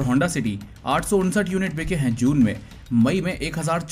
Honda City आठ unit बिके हैं जून में मई में एक